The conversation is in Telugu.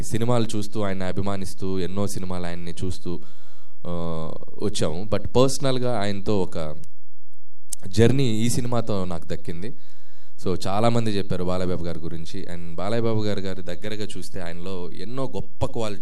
సినిమాలు చూస్తూ ఆయన అభిమానిస్తూ ఎన్నో సినిమాలు ఆయన్ని చూస్తూ వచ్చాము బట్ పర్సనల్గా ఆయనతో ఒక జర్నీ ఈ సినిమాతో నాకు దక్కింది సో చాలామంది చెప్పారు బాలయ్యబాబు గారి గురించి అండ్ బాలయ్యబాబు గారు గారి దగ్గరగా చూస్తే ఆయనలో ఎన్నో గొప్ప క్వాలిటీస్